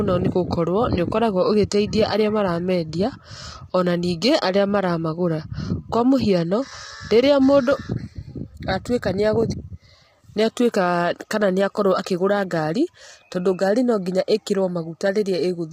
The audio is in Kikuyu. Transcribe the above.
mũno nĩgũkorwo nĩũkoragwo ũgĩteithia arĩa maramendia ona ningĩ arĩa maramagũra, kwa mũhiano rĩrĩa mũndũ atuĩka kana nĩakorwo akĩgũra ngari tondũ ngari nonginya ĩkĩrwe maguta rĩrĩa ĩgũthii